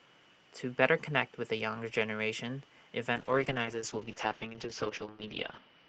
to better connect with the younger generation event organisers will be tapping into social media